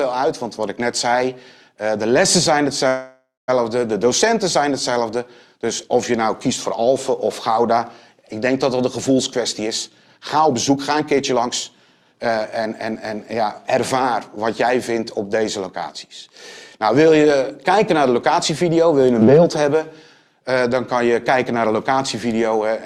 veel uit, want wat ik net zei, de lessen zijn hetzelfde, de docenten zijn hetzelfde. Dus of je nou kiest voor Alphen of Gouda, ik denk dat dat een gevoelskwestie is. Ga op bezoek, ga een keertje langs eh, en, en, en ja, ervaar wat jij vindt op deze locaties. Nou, wil je kijken naar de locatievideo, wil je een beeld hebben, eh, dan kan je kijken naar de locatievideo hè, en